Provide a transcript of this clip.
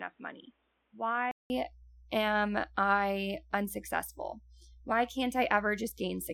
enough money? Why am I unsuccessful? Why can't I ever just gain